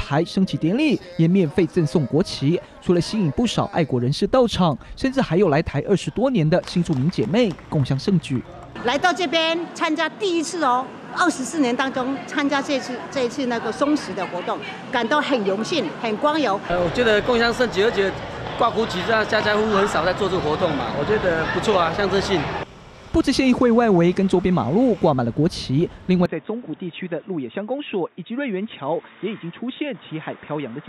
排升旗典礼，也免费赠送国旗。除了吸引不少爱国人士到场，甚至还有来台二十多年的新住民姐妹共享盛举。来到这边参加第一次哦，二十四年当中参加这次这一次那个双十的活动，感到很荣幸、很光荣。呃，我觉得共享盛举而且。挂国旗，这样家家户户很少在做这个活动嘛？我觉得不错啊，象征性。布置县议会外围跟周边马路挂满了国旗，另外在中古地区的鹿野乡公所以及瑞园桥也已经出现旗海飘扬的景